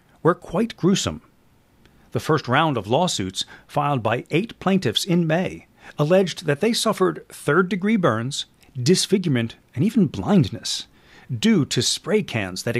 were quite gruesome the first round of lawsuits filed by eight plaintiffs in May alleged that they suffered third degree burns, disfigurement, and even blindness due to spray cans that